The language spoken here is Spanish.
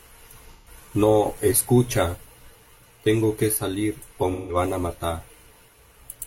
no. escucha ... tengo que salir o van a matar .